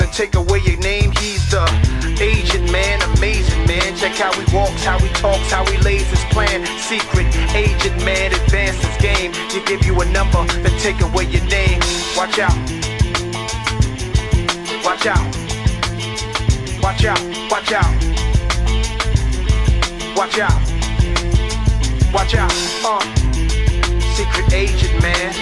then take away your name. He's the agent man, amazing man. Check how he walks, how he talks, how he lays his plan. Secret agent man, advance his game. They give you a number, then take away your name. Watch out. Watch out. Watch out, watch out. Watch out. Watch out. Uh. Secret agent, man.